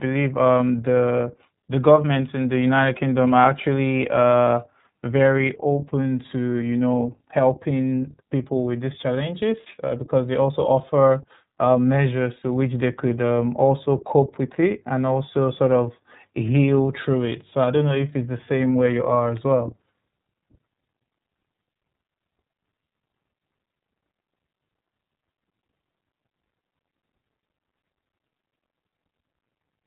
believe um, the the government in the United Kingdom are actually uh, very open to, you know, helping people with these challenges uh, because they also offer uh, measures to which they could um, also cope with it and also sort of heal through it. So I don't know if it's the same where you are as well.